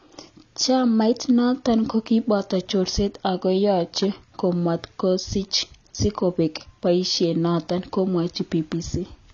Chamait noton kokiboto chorset ako yoche komotkosich sikobek boishet noton, komwochi BBC.